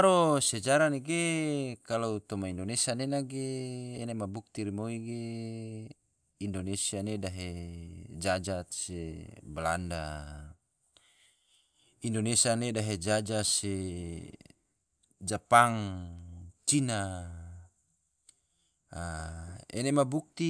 waro sejarah nege kalau toma indonesia nena ge ene ma bukti romoi ge, indonesia ne dahe jajah se balanda, indonesia ne dahe jajah se japang, cina, a ene ma bukti